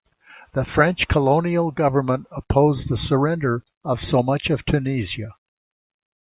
The French colonial government opposed the surrender of so much of Tunisia.